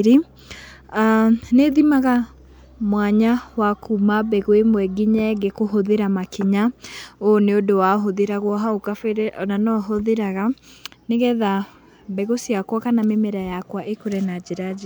nī thimaga mwanya wa kuuma mbegū īmwe nginya īrīa īngī kūhūthīra makinya. Ūyū nī ūndū wahūthagīrwo hau gabere,o na no hūthīraga nī getha mbegū ciakwa kana mīmera yakwa īkūre na njīra